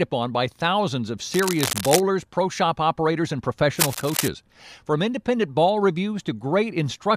upon by thousands of serious bowlers, pro shop operators, and professional coaches. From independent ball reviews to great instructional